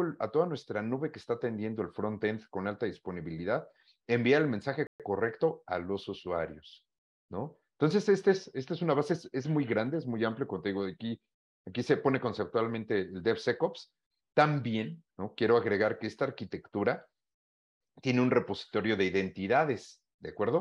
a toda nuestra nube que está atendiendo el front-end con alta disponibilidad enviar el mensaje correcto a los usuarios, ¿no? Entonces, este esta es, es una base, es, muy grande, es muy amplio, contigo aquí, aquí se pone conceptualmente el DevSecOps. También, ¿no? Quiero agregar que esta arquitectura tiene un repositorio de identidades, ¿de acuerdo?